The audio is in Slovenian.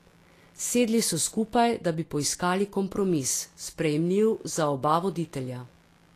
Sedli so skupaj, da bi poiskali kompromis, sprejemljiv za oba voditelja.